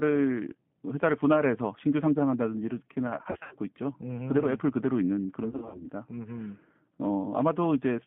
회사를 분할해서 신규 상장한다든지 이렇게는 하지 않고 있죠. 음흠. 그대로 애플 그대로 있는 그런 상황입니다. 음흠. 어, 아마도 이제